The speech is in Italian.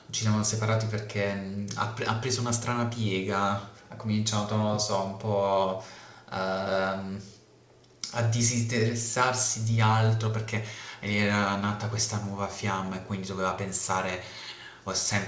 ci siamo separati perché mm, ha, pre- ha preso una strana piega, ha cominciato, non lo so, un po' ehm, a disinteressarsi di altro perché gli era nata questa nuova fiamma e quindi doveva pensare eh, sempre